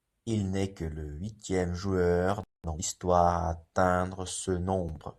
Il n'est que le huitième joueur dans l'histoire à atteindre ce nombre.